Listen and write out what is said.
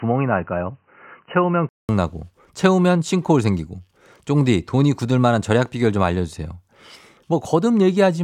구멍이 날까요? 채우면 구멍 나고 채우면 싱크홀 생기고 쫑디, 돈이 굳을 만한 절약 비결 좀 알려주세요. 뭐, 거듭